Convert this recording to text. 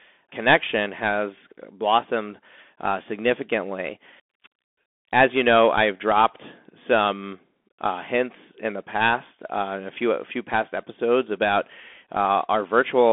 connection has blossomed uh, significantly. As you know, I've dropped some uh, hints in the past, uh, in a few a few past episodes about uh, our virtual